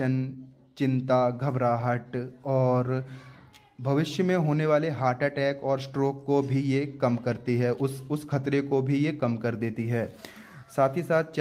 चिंता घबराहट और भविष्य में होने वाले हार्ट अटैक और स्ट्रोक को भी ये कम करती है उस उस खतरे को भी ये कम कर देती है साथ ही साथ